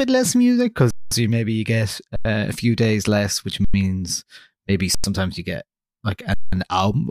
bit less music because you maybe you get uh, a few days less, which means maybe sometimes you get like an album